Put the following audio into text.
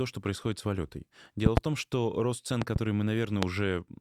то, что происходит с валютой. Дело в том, что рост цен, который мы, наверное, уже